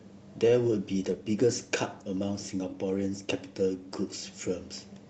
that would be the biggest cut among Singaporeans capital goods firms